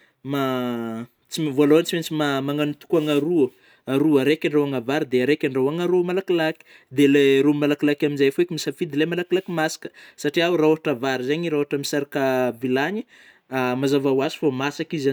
tsy-ny vôalôhany tsy maintsy magnano tokona roa aroa, raiky andahoana vary, raiky andrahoana rô malakillaky ,dia ilay rô malakilaky amin'izay akeo misafidy malakilaky masaka satrià o raha ôhatry vary zeigny raha ohatra misaraka vilagny mazava ho azy fô masaka izy